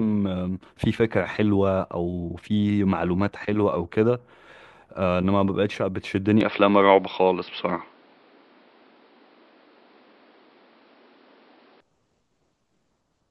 فيلم آم، فيه فكره حلوه او فيه معلومات حلوه او كده آه، انما ما بقتش بتشدني افلام رعب خالص بصراحه